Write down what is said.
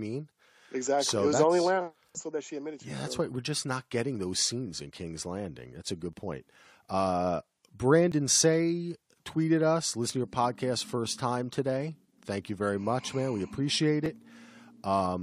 mean? Exactly. So it was only so that she admitted. Yeah, that's right. We're just not getting those scenes in King's Landing. That's a good point. Uh, Brandon Say tweeted us, listen to your podcast first time today. Thank you very much, man. We appreciate it. Um,